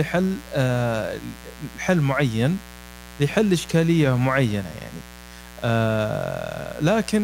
لحل حل معين لحل اشكاليه معينه يعني لكن